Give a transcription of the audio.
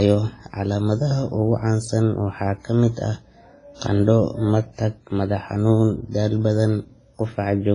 hayo. Calaamadaha ugu caansan waxaa ka mid ah qandho, matag, madax xanuun, daal badan, qufac